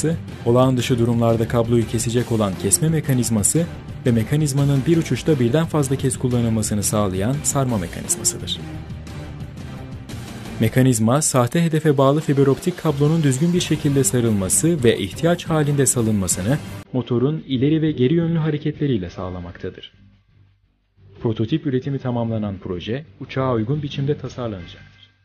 olağan dışı durumlarda kabloyu kesecek olan kesme mekanizması ve mekanizmanın bir uçuşta birden fazla kez kullanılmasını sağlayan sarma mekanizmasıdır. Mekanizma, sahte hedefe bağlı fiberoptik kablonun düzgün bir şekilde sarılması ve ihtiyaç halinde salınmasını motorun ileri ve geri yönlü hareketleriyle sağlamaktadır. Prototip üretimi tamamlanan proje, uçağa uygun biçimde tasarlanacaktır.